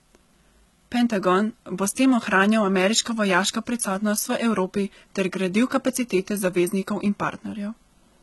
Pentagon bo s tem ohranjal ameriško vojaško prisotnost v Evropi ter gradil kapacitete zaveznikov in partnerjev.